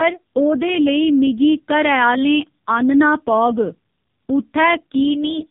ओह्दे लेई मिगी घरैआह्‌लें आह्‌न्ना पौग उत्थै की निं